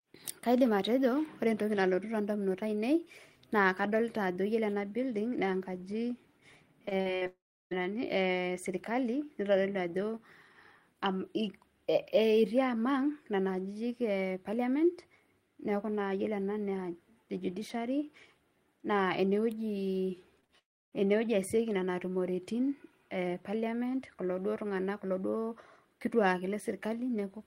Kaidim atejo ore entoki nadolita tene naa ore enaji naa enkaji esirkali neitodoli ajo ketii esiana oonkajijik epaliamen naa ene wueji eesieki nena tumoritin e paliamen naa kadolita ajo ore